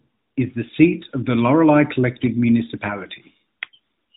is the seat of the Loreley collective municipality.